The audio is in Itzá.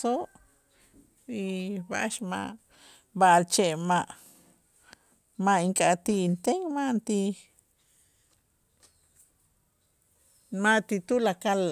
y b'a'ax ma' b'a'alche' ma' ma' ink'atij inten ma' ti ma' ti tulakal